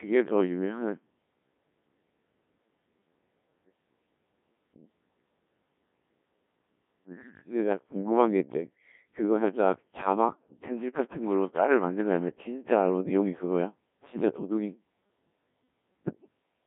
그게 더 유명한 근데 나 궁금한 게 있는데 그거 살짝 자막 편집 같은 걸로 짤을 만든 거야? 아니면 진짜로 내용이 그거야? 진짜 도둑이?